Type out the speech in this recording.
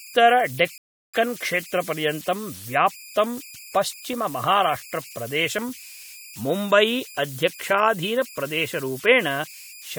उत्तरडेक्कन्क्षेत्रपर्यन्तं व्याप्तं पश्चिममहाराष्ट्रप्रदेशं मुम्बयीअध्यक्षाधीनप्रदेशरूपेण